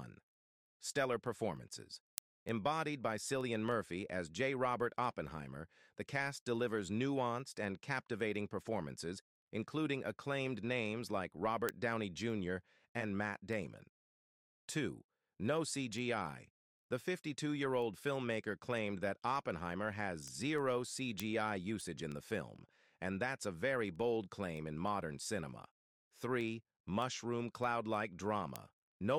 Stellar Performances Embodied by Cillian Murphy as J. Robert Oppenheimer, the cast delivers nuanced and captivating performances, including acclaimed names like Robert Downey Jr. and Matt Damon. 2. No CGI, the 52-year-old filmmaker claimed that Oppenheimer has zero CGI usage in the film, and that's a very bold claim in modern cinema. 3. Mushroom cloud-like drama.